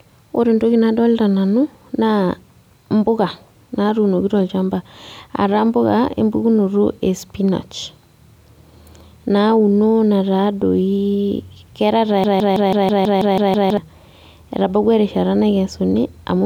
Ore entoki nadolta nanu, naa impuka, natuunoki tolchamba. Ataa mpuka empukunoto e spinach. Nauno nataa doi kera tayari Etabawua erishata nakesuni, amu